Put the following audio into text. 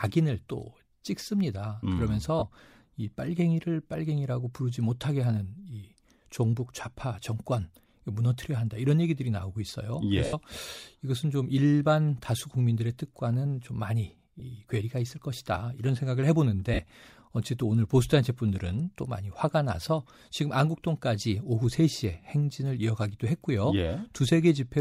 낙인을 또 찍습니다. 음. 그러면서 이 빨갱이를 빨갱이라고 부르지 못하게 하는 이 종북 좌파 정권 무너뜨려야 한다 이런 얘기들이 나오고 있어요. 예. 그래서 이것은 좀 일반 다수 국민들의 뜻과는 좀 많이 이 괴리가 있을 것이다 이런 생각을 해보는데 어쨌든 오늘 보수단체 분들은 또 많이 화가 나서 지금 안국동까지 오후 3시에 행진을 이어가기도 했고요. 예. 두세 개 집회로